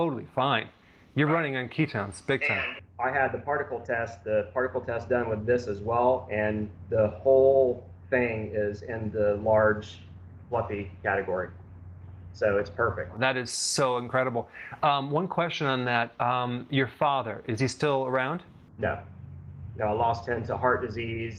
fine. You're right. running on ketones, big time. I had the particle test, the particle test done with this as well, and the whole thing is in the large fluffy category. So it's perfect. That is so incredible. Um, one question on that: um, Your father is he still around? No, no. I lost him to heart disease